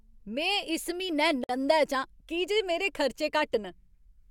में इस म्हीनै नंदै च आं की जे मेरे खर्चे घट्ट न।